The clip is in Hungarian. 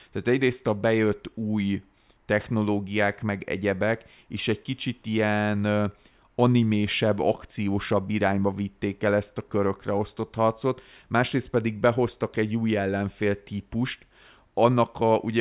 Tehát egyrészt a bejött új technológiák, meg egyebek, és egy kicsit ilyen animésebb, akciósabb irányba vitték el ezt a körökre osztott harcot, másrészt pedig behoztak egy új ellenfél típust, annak a, ugye